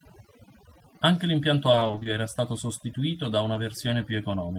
Anche l'impianto audio era stato sostituito da una versione più economica.